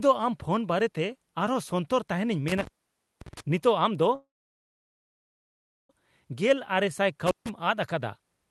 ᱫᱚ ᱟᱢ ᱯᱷᱳᱱ ᱵᱟᱨᱮᱛᱮ ᱟᱨᱦᱚᱸ ᱥᱚᱱᱛᱚᱨ ᱛᱟᱦᱮᱸᱱᱤᱧ ᱾ ᱱᱤᱛᱚᱜ ᱟᱢ ᱫᱚ ᱑᱐᱐᱐᱐ ᱟᱫ ᱟᱠᱟᱫᱟ